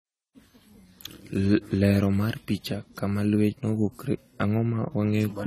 Lero mar picha, Kama luweny nowuokre Ang’o ma wang’eyo kuom